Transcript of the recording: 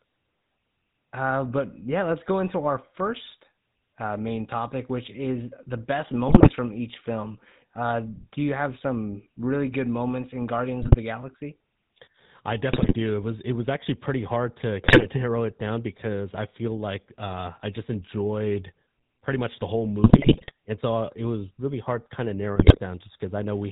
Uh, but yeah, let's go into our first uh, main topic, which is the best moments from each film. Uh, do you have some really good moments in Guardians of the Galaxy? I definitely do. It was it was actually pretty hard to kind of narrow it down because I feel like uh, I just enjoyed pretty much the whole movie. And so uh, it was really hard kind of narrowing it down just because I know we